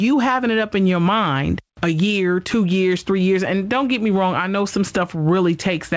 you having it up in your mind a year two years three years and don't get me wrong i know some stuff really takes